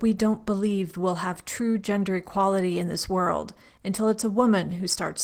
we don't believe we'll have true gender equality in this world until it's a woman who starts